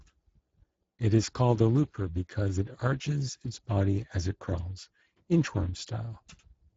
It is called a "looper" because it arches its body as it crawls, inchworm-style.